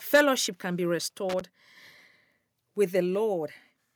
fellowship can be restored with the Lord.